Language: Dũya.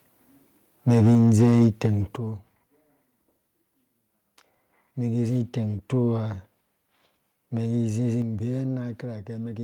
umen ki indze iteng utoo, umɛn ki zi iteng utoo umɛn ki zi iteng utoo ha umɛn ki izi inbee anang akirakɛ umen iki